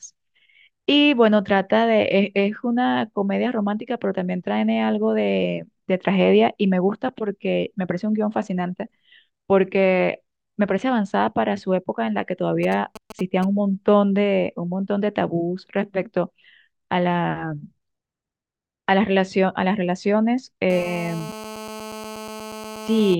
Y bueno, trata de, es, es una comedia romántica, pero también trae algo de, de tragedia y me gusta porque me parece un guión fascinante, porque me parece avanzada para su época en la que todavía existían un montón de, un montón de tabús respecto a la, a las relación, a las relaciones, eh, sí,